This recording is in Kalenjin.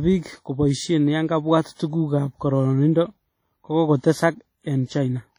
bik koboishen yankabwat tuguk kap kororonindo kokotesak eng China.